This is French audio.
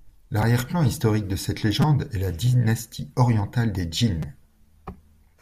L'arrière-plan historique de cette légende est la dynastie orientale des Jin.